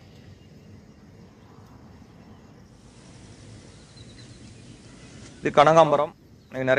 இது கனகாம்பரம் நீங்கள்